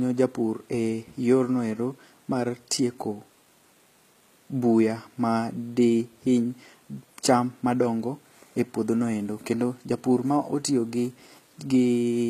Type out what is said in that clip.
japur e yorno ero mar tieko buya madihiny cham madongo e puodhono endo, kendo japur ma otiyo gi